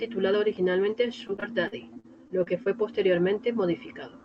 titulada originalmente Sugar Daddy lo que fue posteriormente modificado.